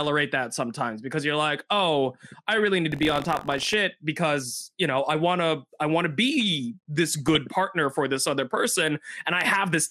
accelerate that sometimes because you're like, "Oh, I really need to be on top of my shit because, you know, I want to I want to be this good partner for this other person and I have this